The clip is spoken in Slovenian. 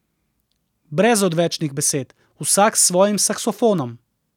Brez odvečnih besed, vsak s svojim saksofonom.